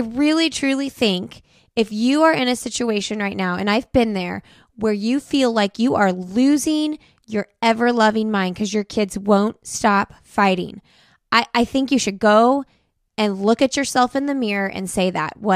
really truly think if you are in a situation right now, and I've been there, where you feel like you are losing your ever loving mind because your kids won't stop fighting, I, I think you should go and look at yourself in the mirror and say that what